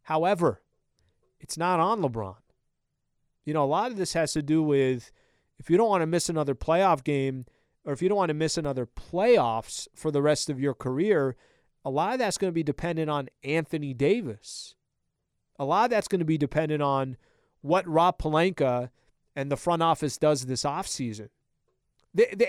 However, it's not on LeBron. You know, a lot of this has to do with if you don't want to miss another playoff game or if you don't want to miss another playoffs for the rest of your career, a lot of that's going to be dependent on Anthony Davis. A lot of that's going to be dependent on what Rob Pelinka and the front office does this offseason. The,